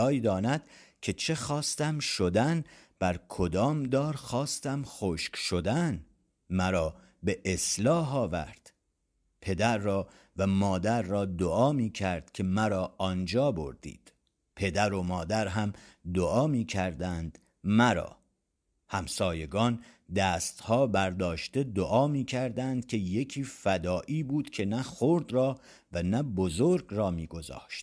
داند که چه خواستم شدن بر کدام دار خواستم خشک شدن مرا به اصلاح آورد پدر را و مادر را دعا می کرد که مرا آنجا بردید پدر و مادر هم دعا می کردند مرا همسایگان دستها برداشته دعا می کردند که یکی فدایی بود که نه خرد را و نه بزرگ را می گذاشت.